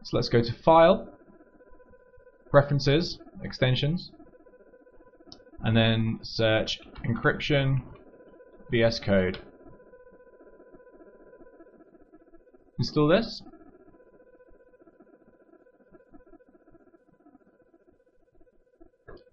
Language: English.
So let's go to File, Preferences, Extensions, and then search Encryption VS Code. Install this.